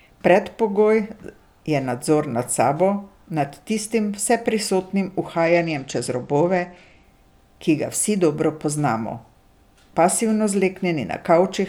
Predpogoj je nadzor nad sabo, nad tistim vseprisotnim uhajanjem čez robove, ki ga vsi dobro poznamo, pasivno zleknjeni na kavčih